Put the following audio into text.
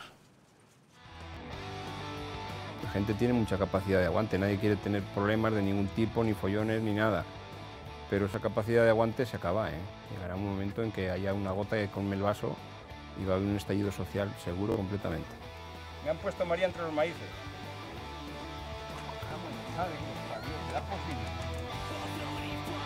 La gente tiene mucha capacidad de aguante, nadie quiere tener problemas de ningún tipo, ni follones, ni nada pero esa capacidad de aguante se acaba. ¿eh? Llegará un momento en que haya una gota que come el vaso y va a haber un estallido social seguro completamente. Me han puesto María entre los maíces.